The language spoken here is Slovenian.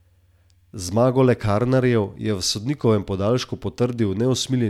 Zmago lekarnarjev je v sodnikovem podaljšku potrdil neusmiljeni